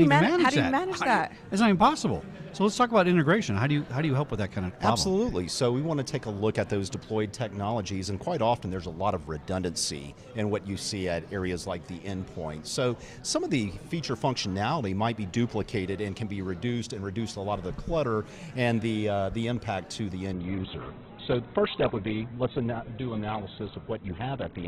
you manage, manage how do you manage that? You, it's not impossible. So let's talk about integration. How do you how do you help with that kind of problem? Absolutely. So we want to take a look at those deployed technologies, and quite often there's a lot of redundancy in what you see at areas like the endpoint. So some of the feature functionality might be duplicated and can be reduced, and reduce a lot of the clutter and the uh, the impact to the end user. So the first step would be let's ana do analysis of what you have at the